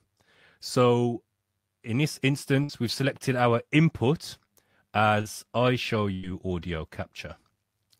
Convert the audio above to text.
So in this instance, we've selected our input as iShowU audio capture.